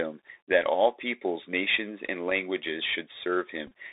that all peoples, nations, and languages should serve him.